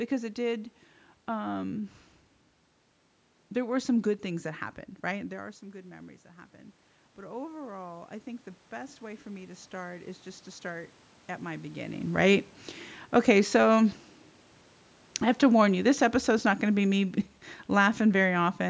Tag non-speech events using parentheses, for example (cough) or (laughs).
because it did. Um, there were some good things that happened, right? There are some good memories that happened. But overall, I think the best way for me to start is just to start at my beginning, right? Okay, so I have to warn you, this episode's not going to be me (laughs) laughing very often,